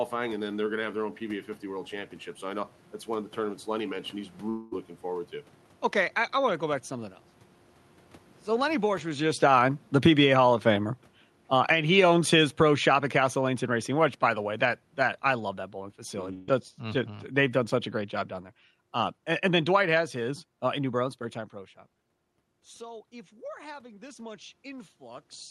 qualifying, and then they're going to have their own PBA 50 World Championship. So I know that's one of the tournaments Lenny mentioned. He's really looking forward to. Okay, I, I want to go back to something else. So Lenny Boresch was just on the PBA Hall of Famer, uh, and he owns his pro shop at Castle Langton Racing, which, by the way, that that I love that bowling facility. mm-hmm. mm-hmm. they've done such a great job down there. Uh, and, and, then Dwight has his uh, in New Berlin Spare Time Pro Shop. So if we're having this much influx